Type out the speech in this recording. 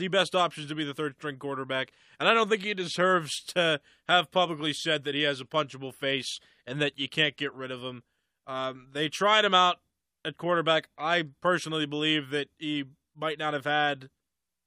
the best options to be the third string quarterback. And I don't think he deserves to have publicly said that he has a punchable face and that you can't get rid of him. Um, they tried him out at quarterback. I personally believe that he might not have had